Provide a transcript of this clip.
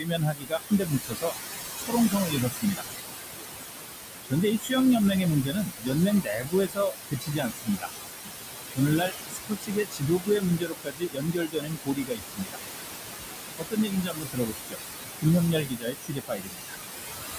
외면하기가 한데 뭉쳐서 초롱성을 이뤘습니다. 그런데 이 수영연맹의 문제는 연맹 내부에서 그치지 않습니다. 오늘날 스포츠계 지도부의 문제로까지 연결되는 고리가 있습니다. 어떤 얘기인지 한번 들어보시죠. 김형렬 기자의 취재 파일입니다.